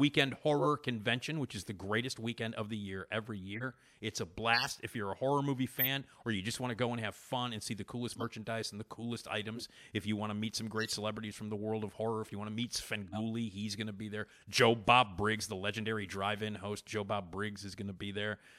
Weekend Horror Convention, which is the greatest weekend of the year every year. It's a blast if you're a horror movie fan or you just want to go and have fun and see the coolest merchandise and the coolest items. If you want to meet some great celebrities from the world of horror, if you want to meet Svengoolie, he's going to be there. Joe Bob Briggs, the legendary drive in host, Joe Bob Briggs is going to be there